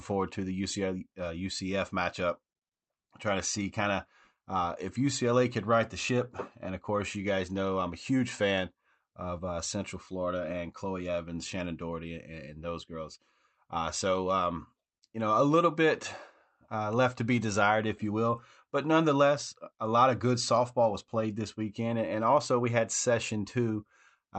forward to the UCLA UCF uh, matchup, trying to see kind of if UCLA could right the ship. And of course, you guys know I'm a huge fan of uh, Central Florida and Chloe Evans, Shannon Doherty, and, and those girls. Uh, so, um, you know, a little bit uh, left to be desired, if you will. But nonetheless, a lot of good softball was played this weekend. And also, we had session two